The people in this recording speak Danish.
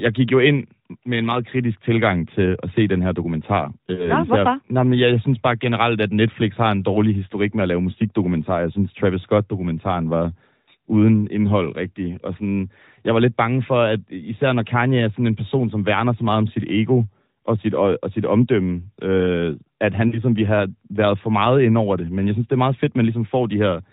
jeg gik jo ind med en meget kritisk tilgang til at se den her dokumentar. Nå, især, hvorfor? Nej, men jeg, jeg synes bare generelt, at Netflix har en dårlig historik med at lave musikdokumentarer. Jeg synes, Travis Scott-dokumentaren var uden indhold rigtig. Og sådan, jeg var lidt bange for, at især når Kanye er sådan en person, som værner så meget om sit ego og sit, og, og sit omdømme, øh, at han ligesom vi har været for meget ind over det. Men jeg synes, det er meget fedt, at man ligesom får de her